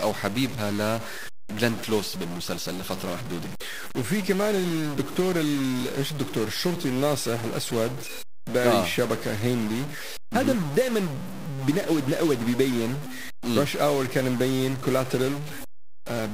او حبيبها ل جلين كلوس بالمسلسل لفتره محدوده وفي كمان الدكتور ال... مش الدكتور الشرطي الناصح الاسود باري آه. شبكه هينلي هذا دائما بنقود نقود ببين رش اور كان مبين كولاترال آه،